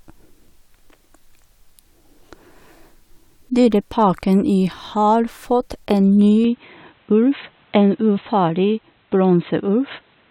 Dyreparken i har fått en ny ulv - en ufarlig bronseulv.